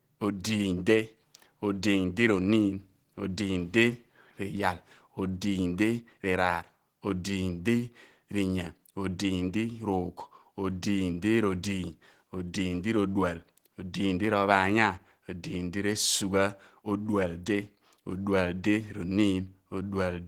odiiny di odiiny di r'oniin odiiny di r'iyal odiiny di r'iraar odiiny di r'inya odiiny di r'oogh odiiny di r'odiiny odiiny di r'odual odiiny di r'ophaanya odiiny di r'esugha odual di odual di r'omin odual